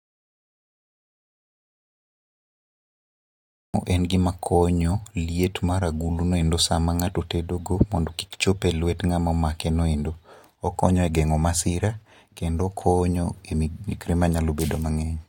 tedo no en gima konyo liet mar agulu no sama ngato tedo go mondo kik chop e lwet ngama omake noendo. Okonyo e gengo masira kendo okonyo e midekre manya bedo mangeny